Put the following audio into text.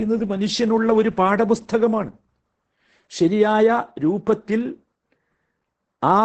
പറയുന്നത് മനുഷ്യനുള്ള ഒരു പാഠപുസ്തകമാണ് ശരിയായ രൂപത്തിൽ ആ